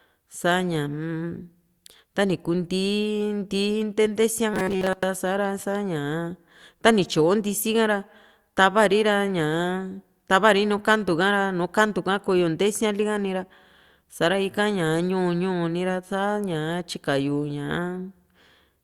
sañaa-m tanu ntii ntee ntesia kanira ta sa ñaa ta ni tyo ntisi ka ra tavari ra ñaa tavari nùù kantu ka´ra nu kantu koyo ntesiali ka ni´ra sa´ra ika ñu´ñu nira sa´a ña tyikayu ñaa